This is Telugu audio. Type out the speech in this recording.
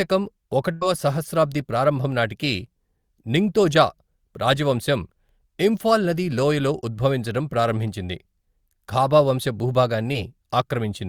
శకం ఒకటవ సహస్రాబ్ది ప్రారంభం నాటికి నింగ్తోజా రాజవంశం ఇంఫాల్ నదీ లోయలో ఉద్భవించడం ప్రారంభించింది, ఖాబా వంశ భూభాగాన్ని ఆక్రమించింది.